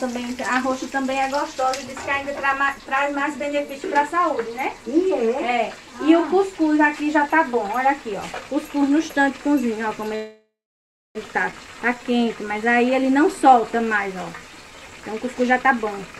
também, a roxa também é gostosa, diz que ainda tra traz mais benefício para a saúde, né? E é? É. Ah. E o ah. cuscuz aqui já tá bom, olha aqui, ó. Cuscuz no estante cozinho, ó, como ele tá, Tá quente, mas aí ele não solta mais, ó. Então o cuscuz já tá bom.